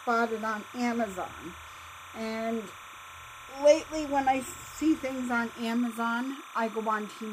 spotted on Amazon. And lately when I see things on Amazon, I go on Temu,